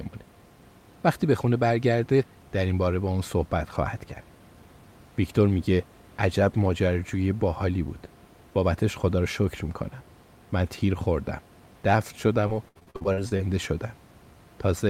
بمونه وقتی به خونه برگرده در این باره با اون صحبت خواهد کرد ویکتور میگه عجب ماجراجویی باحالی بود بابتش خدا رو شکر میکنم من تیر خوردم دفت شدم و دوباره زنده شدم تازه